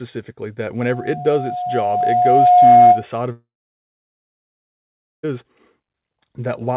specifically that whenever it does its job, it goes to the site of is, that white